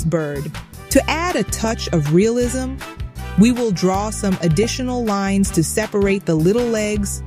bird. To add a touch of realism, we will draw some additional lines to separate the little legs,